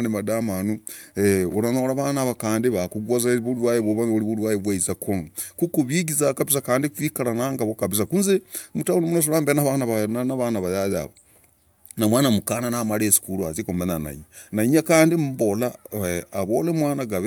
ni madamanu. uranyora vana ava vurware vwaiza kunu. Kuvigiza nu kuikara nango kabisaa. Surora mutown mbe na vana vayai ava na mwana mukana na amari musukuru azin kumenya na ninya. Na ninya ambole.